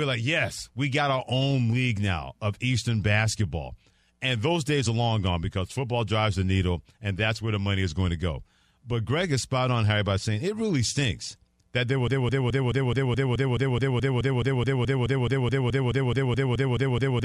were like, yes, we got our own league now of Eastern basketball. And those days are long gone because football drives the needle, and that's where the money is going to go. But Greg is spot on, Harry, by saying it really stinks that there will